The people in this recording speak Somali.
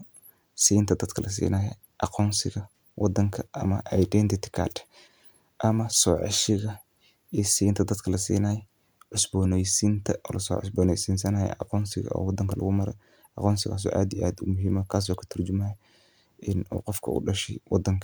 siinta dadka la siinay aqoonsiga waddanka ama identity card ama soo ceshiga iyo siinta dad kala siinay, cusboonaysiinta, olosoo cusboonaysiin sannad aqoonsiga oo waddanka lagu marayo. Aqoonsigaasu cad iyo cad muhiima kaasoo ka tarjumahay in qafka u dhashi waddanka